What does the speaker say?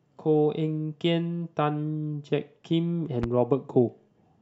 Koh Eng Kian Tan Jiak Kim and Robert Goh